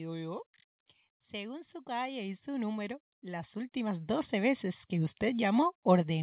pido yo? Según su calle y su número, las últimas doce veces que usted llamó, ordenó